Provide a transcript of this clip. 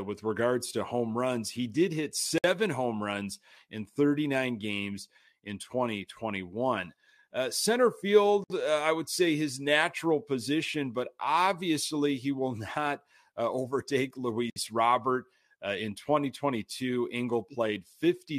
with regards to home runs. He did hit seven home runs in 39 games in 2021. Uh, center field, uh, I would say his natural position, but obviously he will not uh, overtake Luis Robert. Uh, in 2022, Engel played 55